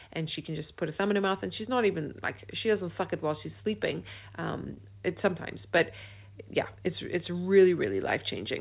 and she can just put her thumb in her mouth and she's not even like, she doesn't suck it while she's sleeping. Um, it sometimes, but yeah, it's, it's really, really life changing.